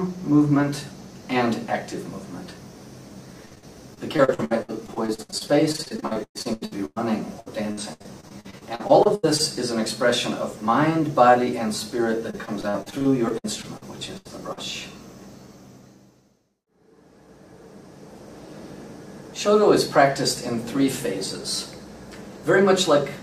movement and active movement. The character might look poised in space, it might be seen to be running or dancing. And all of this is an expression of mind, body, and spirit that comes out through your instrument, which is the brush. Shodo is practiced in three phases, very much like